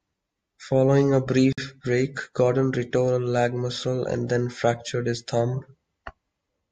Following a brief break, Gordon retore a leg muscle and then fractured his thumb.